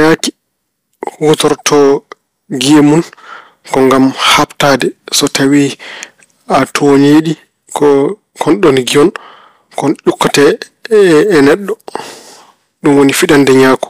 Ñaaki huutorto giye mun ko ngam haɓtaade. So tawi a tooñii ɗi, ko konɗoon giyon kon ƴukkata e neɗɗo. Ɗum woni fiɗannde ñaaku.